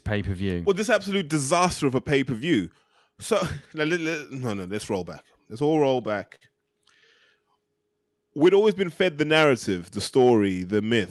pay per view? Well, this absolute disaster of a pay per view. So, no, no, let's roll back. Let's all roll back. We'd always been fed the narrative, the story, the myth